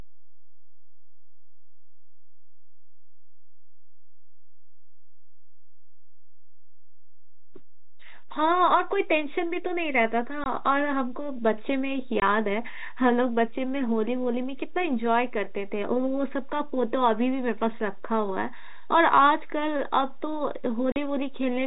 हाँ और कोई टेंशन भी तो नहीं रहता था और हमको बच्चे में एक याद है हम लोग बच्चे में होली वोली में कितना एंजॉय करते थे और वो सबका फोटो अभी भी मेरे पास रखा हुआ है और आजकल अब तो होली वोली खेलने